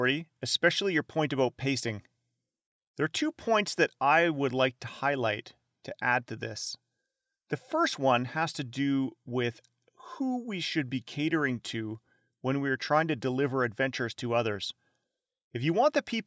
Jordy, especially your point about pacing. There are two points that I would like to highlight to add to this. The first one has to do with who we should be catering to when we're trying to deliver adventures to others. If you want the people